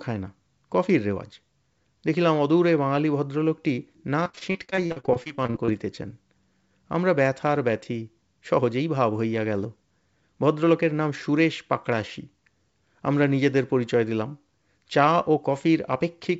খায় না কফির রেওয়াজ দেখিলাম অদূরে বাঙালি ভদ্রলোকটি নাক সিঁটকাইয়া কফি পান করিতেছেন আমরা ব্যথার ব্যথি সহজেই ভাব হইয়া গেল ভদ্রলোকের নাম সুরেশ পাকড়াসী আমরা নিজেদের পরিচয় দিলাম চা ও কফির আপেক্ষিক